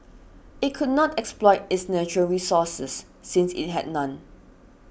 it could not exploit its natural resources since it had none